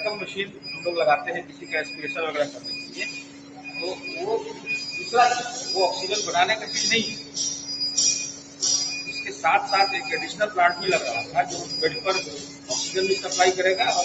vacuum machine हम लोग लगाते हैं किसी का एस्पिरेशन वगैरह करने के लिए तो वो दूसरा चीज वो ऑक्सीजन बनाने का चीज नहीं है इसके साथ साथ एक एडिशनल प्लांट भी लग रहा था जो बेड पर ऑक्सीजन भी सप्लाई करेगा और